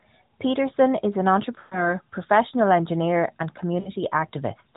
Peterson is an entrepreneur, professional engineer and community activist.